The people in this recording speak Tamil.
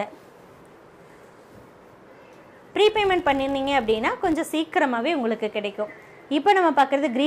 ப்ரீபேமெண்ட் பண்ணியிருந்தீங்க அப்படின்னா கொஞ்சம் சீக்கிரமாகவே உங்களுக்கு கிடைக்கும் இப்போ நம்ம பார்க்குறது க்ரீன்